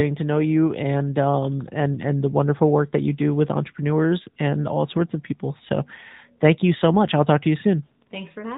getting to know you, and um, and and the wonderful work that you do with entrepreneurs and all sorts of people. So, thank you so much. I'll talk to you soon. Thanks for having